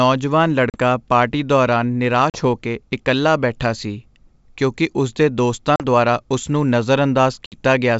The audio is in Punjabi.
ਨੌਜਵਾਨ ਲੜਕਾ ਪਾਰਟੀ ਦੌਰਾਨ ਨਿਰਾਸ਼ ਹੋ ਕੇ ਇਕੱਲਾ ਬੈਠਾ ਸੀ ਕਿਉਂਕਿ ਉਸ ਦੇ ਦੋਸਤਾਂ ਦੁਆਰਾ ਉਸ ਨੂੰ ਨਜ਼ਰਅੰਦਾਜ਼ ਕੀਤਾ ਗਿਆ